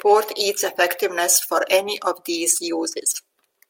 support its effectiveness for any of these uses.